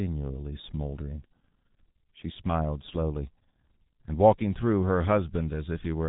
continually smoldering. She smiled slowly and walking through her husband as if he were